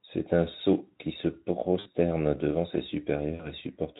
C'est un sot qui se prosterne devant ses supérieurs supporte